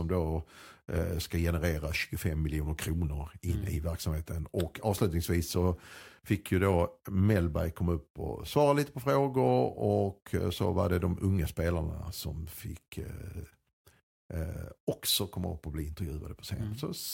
då eh, ska generera 25 miljoner kronor in mm. i verksamheten. Och avslutningsvis så fick ju då Mellberg komma upp och svara lite på frågor och eh, så var det de unga spelarna som fick eh, eh, också kommer upp och blir intervjuade på scen. Mm. Så